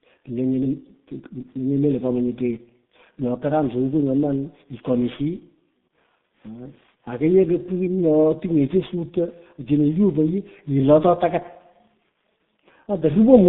lelo lenyino mende komonye peghet. Nyo karam sukukuu nyoman, kekoomishii, akeyio kigh ko nyo tunget soto, otino yupoy, yilotoi takat. Ata ruwoy